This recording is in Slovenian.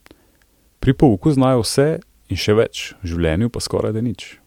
Pri pouku znajo vse in še več, v življenju pa skorajda nič.